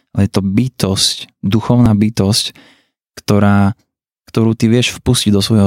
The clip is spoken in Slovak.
ale je to bytosť, duchovná bytosť, ktorá, ktorú ty vieš vpustiť do svojho